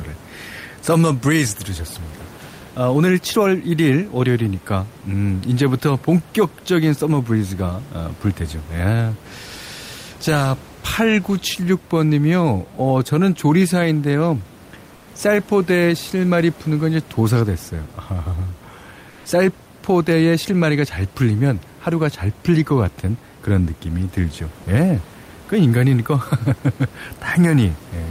노래 Summer Breeze 들으셨습니다. 아, 오늘 7월 1일 월요일이니까 음, 이제부터 본격적인 Summer Breeze가 아, 불 테죠. 예. 자, 8976번님이요. 어, 저는 조리사인데요. 쌀포대 실마리 푸는 건 이제 도사가 됐어요. 쌀 포대의 실마리가 잘 풀리면 하루가 잘 풀릴 것 같은 그런 느낌이 들죠. 예. 그 인간이니까 당연히 예.